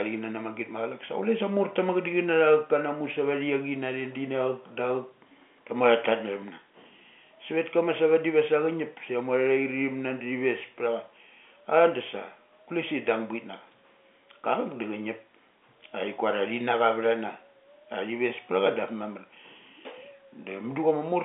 thik kana na magit machalak sa chule sa morta ma achadichin natha auk kanamu sa vama athachei na te dini auk, da auk ta mor thatat nathim na. Savet ka masa vadi machangip, sa tha mor tha thair ithim na da thi ves ptha cha a dasa kule sa dung bit nacha. Daka auk da cha ngip. Ma thi kuar ia tina cha vi thana athai ves pthacha da bes mamar. Da mudu cha morta